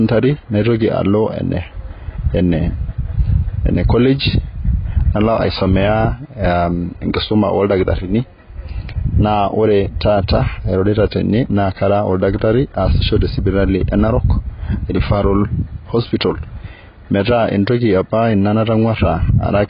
secondary naitoki alo ene ene enecollage nalo aisomea, aa enkisuma oldakitarini naa ore taata airorita tene naa kara oldakitari kaasisho tesipitali enarok referral hospital, metaa entoki apa natangwara ara